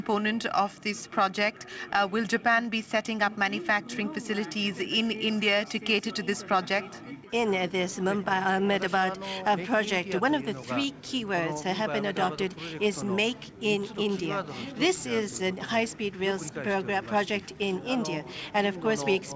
component of this project? Uh, will Japan be setting up manufacturing facilities in India to cater to this project? in this Mumbai Ahmedabad uh, project. One of the three keywords that have been adopted is Make in India. This is a high-speed rail project in India, and of course we